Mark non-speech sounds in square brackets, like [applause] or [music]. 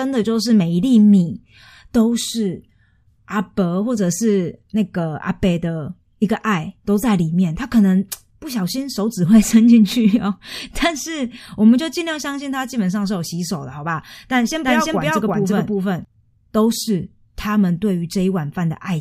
的就是每一粒米都是阿伯或者是那个阿伯的一个爱都在里面。他可能 [tsk] 不小心手指会伸进去 [laughs] 哦，但是我们就尽量相信他基本上是有洗手的，好吧？但先不要管这个部分，都是他们对于这一碗饭的爱